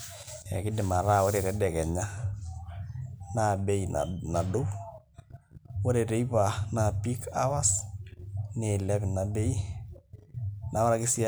ekiidim ataa ore tedekenya naa bei nadou ore teipa naa peak hours niilep ina simu naa ore ake sii